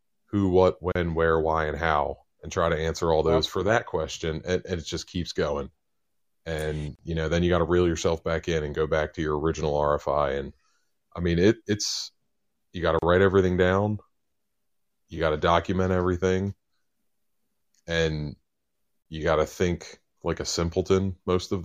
who, what, when, where, why, and how, and try to answer all those for that question, and, and it just keeps going. And you know, then you got to reel yourself back in and go back to your original RFI. And I mean, it it's you got to write everything down, you got to document everything, and you got to think like a simpleton most of